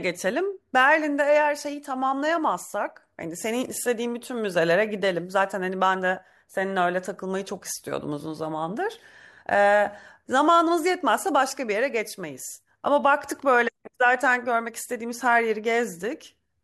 geçelim. Berlin'de eğer şeyi tamamlayamazsak, hani senin istediğin bütün müzelere gidelim. Zaten hani ben de seninle öyle takılmayı çok istiyordum uzun zamandır. Ee, zamanımız yetmezse başka bir yere geçmeyiz. Ama baktık böyle zaten görmek istediğimiz her yeri gezdik.